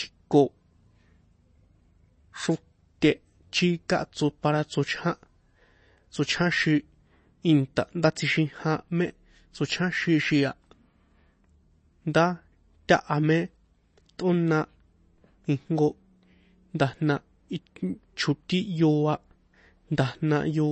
Tjiko xróte chika tso para tsochjan tsochjáxin inta ndá tsjixijan mé tsochjáxin xia ndá táha mé tꞌóna ijnko nda̱jna chotín yóa nda̱jna